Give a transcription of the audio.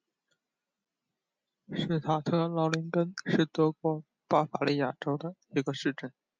施塔特劳林根是德国巴伐利亚州的一个市镇。